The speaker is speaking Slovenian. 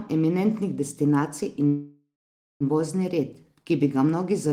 eminentnih destinacij in vozni red, ki bi ga mnogi